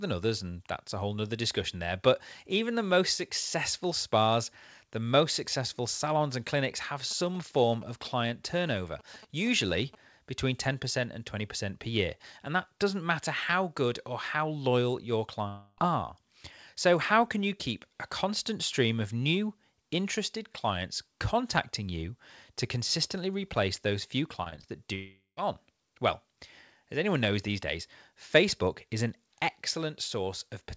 than others, and that's a whole nother discussion there. But even the most successful spas, the most successful salons and clinics have some form of client turnover, usually between 10% and 20% per year. And that doesn't matter how good or how loyal your clients are. So, how can you keep a constant stream of new, interested clients contacting you to consistently replace those few clients that do on. Well, as anyone knows these days, Facebook is an excellent source of